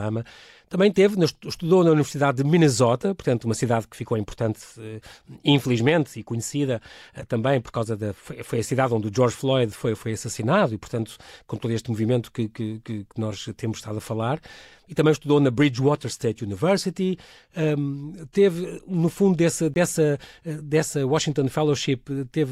Obama, também teve, estudou na Universidade de Minnesota, portanto, uma cidade que ficou importante, eh, infelizmente, e conhecida eh, também por causa da. Foi a cidade onde o George Floyd foi, foi assassinado, e, portanto, com todo este movimento que, que, que nós temos estado a falar. E também estudou na Bridgewater State University, ehm, teve, no fundo, dessa, dessa, dessa Washington Fellowship, teve